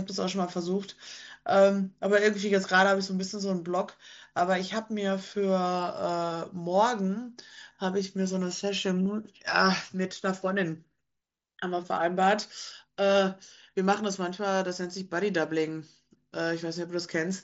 habe das auch schon mal versucht. Ähm, aber irgendwie jetzt gerade habe ich so ein bisschen so einen Block. Aber ich habe mir für äh, morgen habe ich mir so eine Session ah, mit einer Freundin haben wir vereinbart. Äh, wir machen das manchmal, das nennt sich Buddy Doubling. Äh, ich weiß nicht, ob du das kennst.